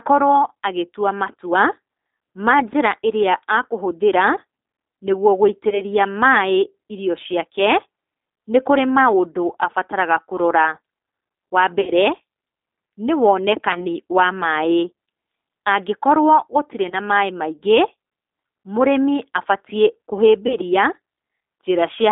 akorwo agĩtua matua ma njĩra irĩa makũhũthĩra nĩguo gũitĩrĩria maĩ irio ciake nĩkũrĩ maũndũ abataraga kũrora, wambere nĩwonekani wa maĩ, angĩkorwo gũtirĩ na maĩ maingĩ mũrĩmi abatie kũhĩbĩria njĩra cia